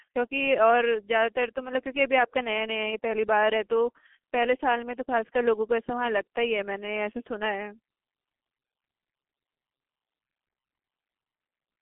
क्योंकि और ज्यादातर तो मतलब क्योंकि अभी आपका नया नया है पहली बार है तो पहले साल में तो खासकर लोगों को ऐसा वहां लगता ही है मैंने ऐसा सुना है